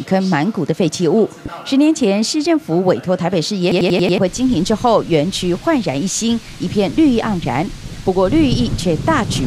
坑满谷的废弃物。十年前，市政府委托台北市野会经营之后，园区焕然一新，一片绿意盎然。不过，绿意却大举